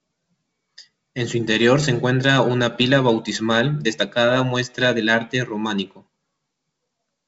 En su interior se encuentra una pila bautismal, destacada muestra del arte románico.